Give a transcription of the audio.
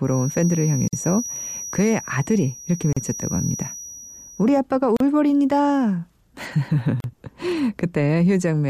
보러 온 팬들을 향해서 그의 아들이 이렇게 외쳤다고 합니다. 우리 아빠가 울버린이다. 그때 휴 장맨이